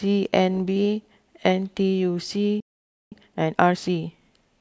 C N B N T U C and R C